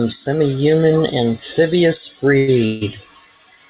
semi-human amphibious breed.